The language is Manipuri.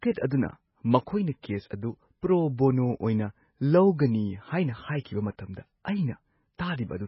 ꯑꯗꯨꯅ ꯃꯈꯣꯏꯅ ꯀꯦꯁ ꯑꯗꯨ ꯄ꯭ꯔꯣ ꯕꯣꯅꯣ ꯑꯣꯏꯅ ꯂꯧꯒꯅꯤ ꯍꯥꯏꯅ ꯍꯥꯏꯈꯤꯕ ꯃꯇꯝꯗ ꯑꯩꯅ ꯇꯥꯔꯤꯕ ꯑꯗꯨ